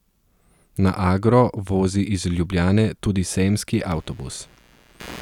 Na Agro vozi iz Ljubljane tudi sejemski avtobus.